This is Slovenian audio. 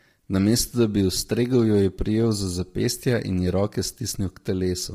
Namesto da bi ji ustregel, jo je prijel za zapestja in ji roke stisnil k telesu.